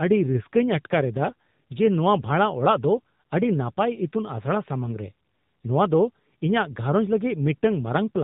ᱟᱹᱰᱤ ᱨᱟᱹᱥᱠᱟᱹᱧ ᱟᱴᱠᱟᱨᱮᱫᱟ ᱡᱮ ᱱᱚᱶᱟ ᱵᱷᱟᱲᱟ ᱚᱲᱟᱜ ᱫᱚ ᱟᱹᱰᱤ ᱱᱟᱯᱟᱭ ᱤᱛᱩᱱ ᱟᱥᱲᱟ ᱥᱟᱢᱟᱝᱨᱮ ᱾ ᱱᱚᱶᱟ ᱫᱚ ᱤᱧᱟᱹᱜ ᱜᱷᱟᱨᱚᱡᱽ ᱞᱟᱹᱜᱤᱫ ᱢᱤᱫᱴᱟᱝ ᱢᱟᱨᱟᱝ ᱯᱞᱟᱥ